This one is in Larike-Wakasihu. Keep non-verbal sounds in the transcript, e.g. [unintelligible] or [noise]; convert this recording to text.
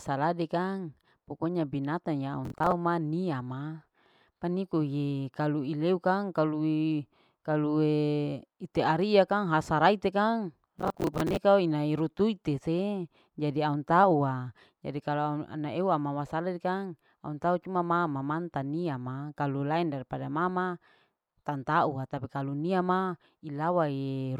wasaladi kang pokonya binatang yang [unintelligible] nia ma paniko ye ma kalu ileu kang kalui [hesitation] kalue itearia kang hasarati kang laku paneka ina ohiru tute kange jadi amtaua jadi kalu ama eu ama wasadi kang amtau cuma mama amtau nia kang kalun lain daripada mama tantaua tapi kalu nia ma ilawae